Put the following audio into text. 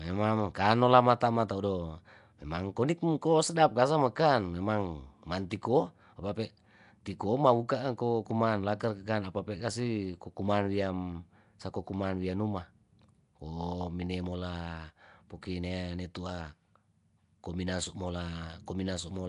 memang kaanolamantata odoh emamng konik ko sedap kasa mekan memang mantik ko tiko maungka angko kumaan laker kekaan apape kasi kokumariam sakokuma rianuma oominiamula pukine niatua komina summola komina sumola